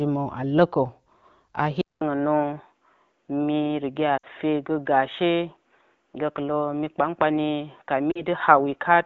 njima lǝkǝ atɨ ngɨn nǝ mye fyeyagǝ gaashe gǝkɨlǝ mi kpakpanye ka mye dɨ hawi kat